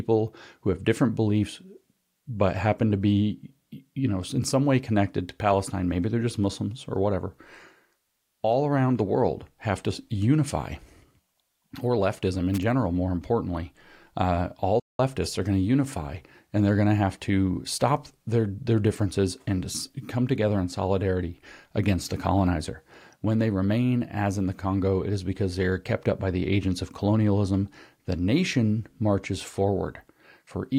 people who have different beliefs but happen to be, you know, in some way connected to Palestine, maybe they're just Muslims or whatever, all around the world have to unify, or leftism in general, more importantly uh, all leftists are going to unify and they're going to have to stop their, their differences and to come together in solidarity against the colonizer. When they remain, as in the Congo, it is because they are kept up by the agents of colonialism. The nation marches forward. For